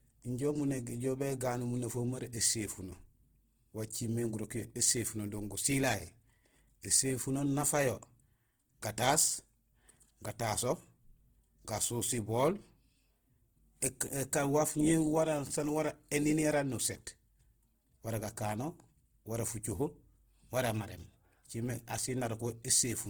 Injé umu néjool beganul munafahum mara éséfuno. Wa cimé gurok yo éséfuno don gusilay; éséfuno nafayo: gataas, gataso, gasuus sibool, ékaan waaf ñé wanusaan wara éniin yara aan nuséét; wara gakano, wara fucoho, wara maréém; écimé asil narok wo éséfuno;